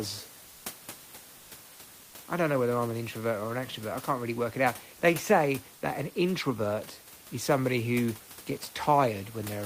does. I don't know whether I'm an introvert or an extrovert. I can't really work it out. They say that an introvert is somebody who gets tired when they're